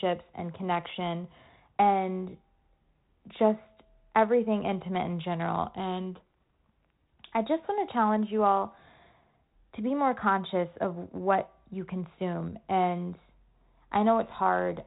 and connection, and just everything intimate in general. And I just want to challenge you all to be more conscious of what you consume. And I know it's hard.